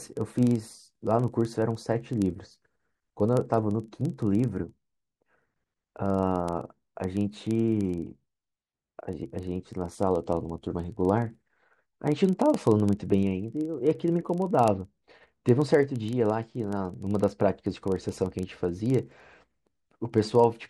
Eu fiz, lá no curso eram sete livros. Quando eu estava no quinto livro, ah, a gente, a, ge- a gente na sala, eu estava numa turma regular, a gente não estava falando muito bem ainda e, eu- e aquilo me incomodava. Teve um certo dia lá que, na, numa das práticas de conversação que a gente fazia, o pessoal, tipo,